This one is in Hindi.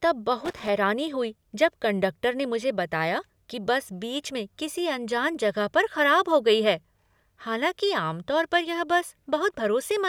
तब बहुत हैरानी हुई जब कंडक्टर ने मुझे बताया कि बस बीच में किसी अनजान जगह पर खराब हो गई है, हालांकि आम तौर पर यह बस बहुत भरोसेमंद